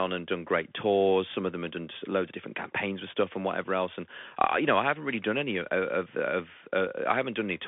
on and done great tours. Some of them have done loads of different campaigns with stuff and whatever else. And uh, you know, I haven't really done any of, of, of uh, I haven't done any